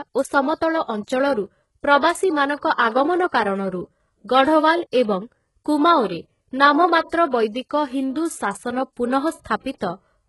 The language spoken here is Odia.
ଓ ସମତଳ ଅଞ୍ଚଳରୁ ପ୍ରବାସୀମାନଙ୍କ ଆଗମନ କାରଣରୁ ଗଢ଼଼ୱାଲ୍‌ ଏବଂ କୁମାଓଁରେ ନାମମାତ୍ର ବୈଦିକ ହିନ୍ଦୁ ଶାସନ ପୁନଃସ୍ଥାପିତ